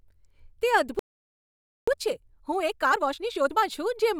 તે અદ્ભૂત છે! હું એક કાર વૉશની શોધમાં છું, જે